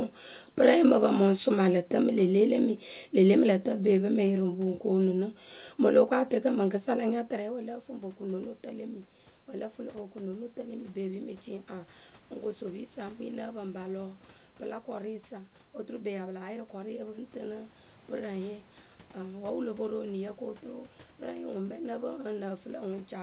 ŋwǝ. Pɨrǝŋye ŋ mɨ pǝ mɨ ŋ sʊmǝ lǝ̈ tǝ mɨ lë le lemi. Lë mɨ lǝ̈ tǝ ŋwe pɨ ŋ mɨ yɩrɩ ŋwǝ pɨ ŋ koonu nɨ. Mǝŋ lo ko atɛɛkǝ mǝŋkɨsa la nya tɨrɛ we lǝ́ǝ fɨ ŋ po kuŋ no nutǝ peni. Wǝ́ lǝ fɨ lo po kuŋ no nutǝpeni ŋpɛ pɨ ŋ mɨ ci aŋ ŋ kosopi sa ŋ kpii ŋ nǝ́ǝ pǝ ŋ pa lɔ pɨla kɔrʊyǝ sa oturu ŋpe pɨ ya láa yɩrɩ kɔrʊye pɨ ŋ tɨnɨ pɨrǝŋye. Aŋ wǝ́ mǝŋ wǝ lo po ro eniyǝ koturu pɨrǝŋye ŋwǝ ŋkpɛ ŋ nǝ pɨ ŋ ŋwǝ nǝh fɨ lǝ̈ ŋ ca